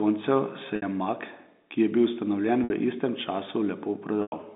koncev se je Mag, ki je bil ustanovljen v istem času, lepo prodal.